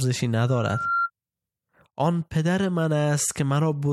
ارزشی ندارد آن پدر من است که مرا